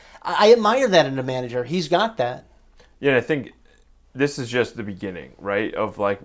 I, I admire that in a manager. He's got that. Yeah, and I think this is just the beginning, right? Of like,